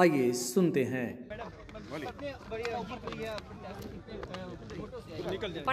आइए सुनते हैं